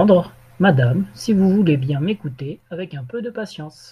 madame, si vous voulez bien m'écouter avec un peu de patience.